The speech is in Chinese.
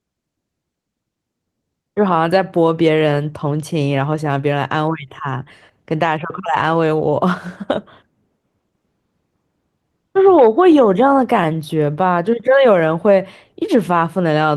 就好像在博别人同情，然后想让别人来安慰他，跟大家说快来安慰我。就是我会有这样的感觉吧，就是真的有人会一直发负能量的